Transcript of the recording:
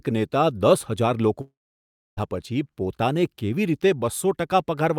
એક નેતા દસ હજાર લોકોને દીધા પછી પોતાને કેવી રીતે બસો ટકા પગાર